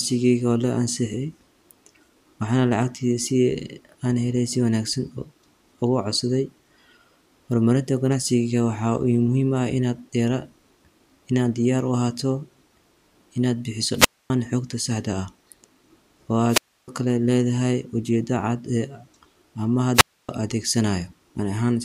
casigii hore la aanshahay. Waxaan la akhri yahay si aan helaysan waanagsan ugu casaday marmarado ganacsi jirka. Waxa muhiima ah inaad dheera inaad diyaar u ahaato inaad bixiso xogta saada ah oo kale leedahay bujyada cad ee amma hada loo adeegsanaayo. Maani ahan